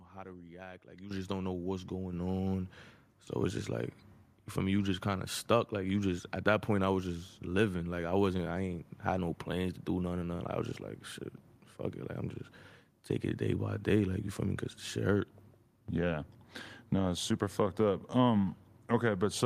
how to react. Like you just don't know what's going on. So it's just like for me, you just kind of stuck. Like you just at that point, I was just living. Like I wasn't. I ain't had no plans to do none and none. I was just like, shit, fuck it. Like I'm just take it day by day. Like you feel me? Cause the shit hurt. Yeah. No, it's super fucked up. Um, okay, but